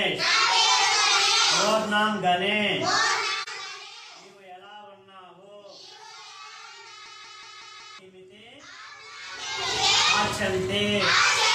or Ganesh నీవు ఎలా ఉన్నావు ఆత్మాతిమితి ఆచంతి